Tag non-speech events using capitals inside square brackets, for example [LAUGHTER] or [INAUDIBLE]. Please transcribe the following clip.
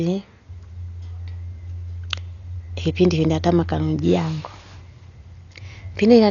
[NOISE] ikipindi kingatama kama ujango [NOISE] pindi